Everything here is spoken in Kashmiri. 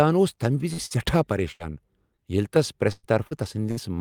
دان اوس تمہ وز سیٹھا پریشان ییٚلہ تس پریسہٕ طرفہٕ تسٕندس